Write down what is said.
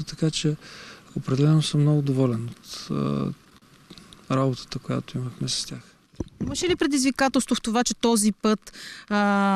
така че определено съм много доволен от работата, която имахме с тях. Имаше ли предизвикателство в това, че този път